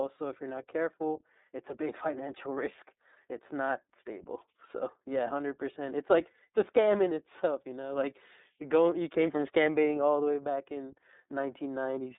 also if you're not careful it's a big financial risk. It's not stable. So yeah, 100%. It's like it's a scam in itself, you know? Like you go you came from scam baiting all the way back in 1990s